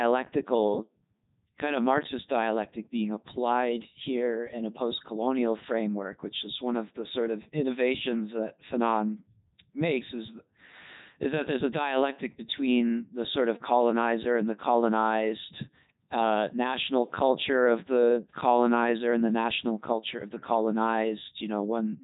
dialectical, kind of Marxist dialectic being applied here in a post colonial framework, which is one of the sort of innovations that Fanon makes, is is that there's a dialectic between the sort of colonizer and the colonized, uh, national culture of the colonizer and the national culture of the colonized. You know, one